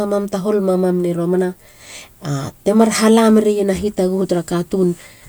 mamam no tahol mamam ni romana. a temar hala merien a hitaguhu tara katun.